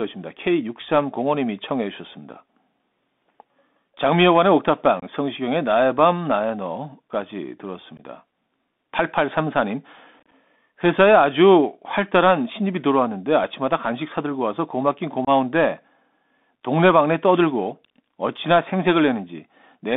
여십니다. K6305님이 청해 주셨습니다. 장미여관의 옥탑방, 성시경의 나의 밤, 나의 너까지 들었습니다. 8834님, 회사에 아주 활달한 신입이 들어왔는데 아침마다 간식 사들고 와서 고맙긴 고마운데 동네방네 떠들고 어찌나 생색을 내는지